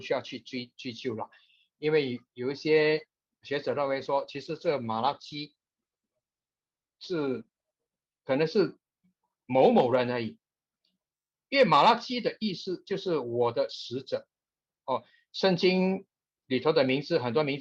需要去追追究了，因为有一些学者认为说，其实这马拉基是可能是某某人而已，因为马拉基的意思就是我的使者，哦，圣经里头的名字很多名